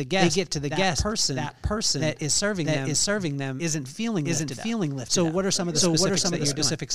they get to the guest, that person that is serving them isn't feeling lifted up. So, what are some of the specifics